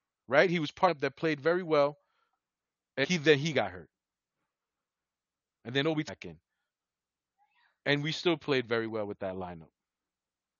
Right? He was part lineup that played very well. he then he got hurt. And then Obi back in. And we still played very well with that lineup.